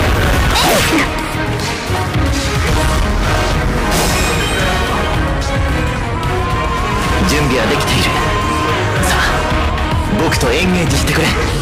できているさあ僕とエンゲージしてくれ